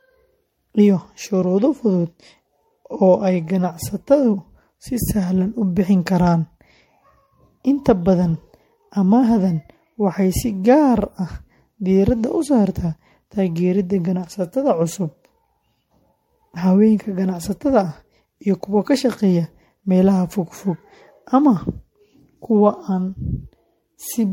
iyo shuruudo fudud oo ay ganacsatadu si sahlan u buuxin karaan; inta badan, amaahdan waxay si gaar ah diiradda u saartaa taageerida ganacsatada cusub, haweenka ganacsatada ah, iyo kuwa ka shaqeeya meelaha fogfog ama kuwa aan si